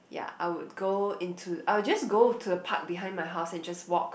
yea I would go into I will just go into the park behind my house and just walk